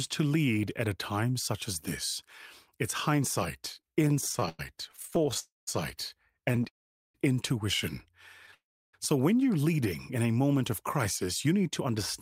to lead at a time such as this. It's hindsight, insight, foresight, and intuition. So, when you're leading in a moment of crisis, you need to understand